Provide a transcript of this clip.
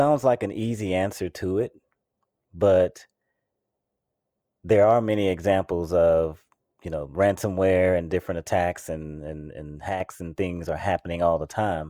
sounds like an easy answer to it, but there are many examples of you know ransomware and different attacks and, and, and hacks and things are happening all the time.